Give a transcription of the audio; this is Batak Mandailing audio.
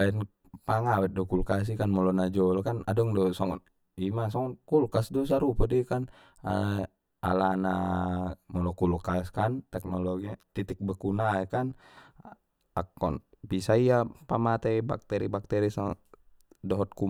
baen pangawet do kulkas i kan molo najolo kan adon do songon ima songon kulkas do sarupo dei kan alana molo kulkas kan teknologi titik beku nai kan akkon bisa ia pamate bakteri bakteri dohot